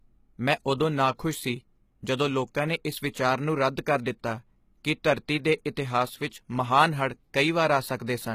ਮੈਂ ਉਦੋਂ ਨਾਖੁਸ਼ ਸੀ ਜਦੋਂ ਲੋਕਾਂ ਨੇ ਇਸ ਵਿਚਾਰ ਨੂੰ ਰੱਦ ਕਰ ਦਿੱਤਾ ਕਿ ਧਰਤੀ ਦੇ ਇਤਿਹਾਸ ਵਿੱਚ ਮਹਾਨ ਹੜ੍ਹ ਕਈ ਵਾਰ ਆ ਸਕਦੇ